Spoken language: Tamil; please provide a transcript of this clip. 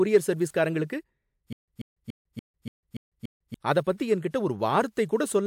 கூரியர் சர்வீஸ்காரங்களுக்கு! அத பத்தி என்கிட்ட ஒரு வார்த்தை கூட